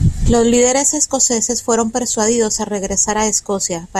Los líderes escoceses fueron persuadidos a regresar a Escocia para